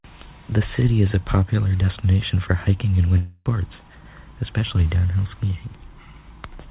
The city is a popular destination for hiking and winter sports, especially downhill skiing.